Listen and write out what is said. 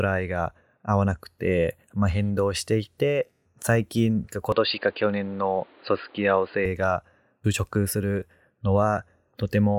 ライが合わなくて、まあ、変動していて、最近、今年か去年の組織合わせが払職するのはとても